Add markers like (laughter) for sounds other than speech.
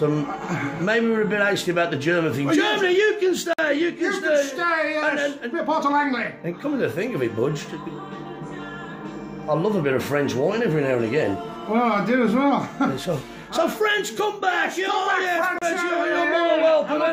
So maybe we're a bit hasty about the German thing. Well, Germany, you, you can stay, you can you stay. You can stay, yes. And, and, and, part of Langley. And coming to think of it, Budge, I love a bit of French wine every now and again. Well, I do as well. (laughs) so, so French, come back! Come you're, back, yes, French, French, you're, yeah, you're yeah, more welcome. And a